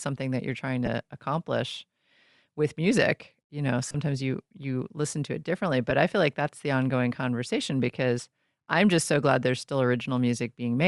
something that you're trying to accomplish with music, you know sometimes you you listen to it differently but i feel like that's the ongoing conversation because i'm just so glad there's still original music being